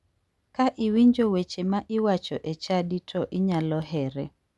Ka iwinjo weche ma iwacho e chadi to inyalo here.